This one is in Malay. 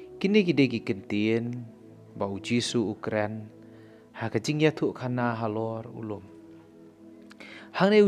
kini gide gi kentien bau jisu ukran ha kajing ya tuk khana halor ulum hangne u